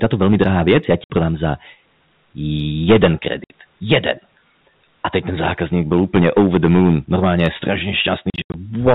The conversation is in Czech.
tato velmi drahá věc, já ti prodám za jeden kredit. Jeden. A teď ten zákazník byl úplně over the moon, normálně strašně šťastný, že